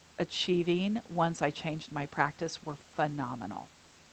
achieving once I changed my practice were phenomenal.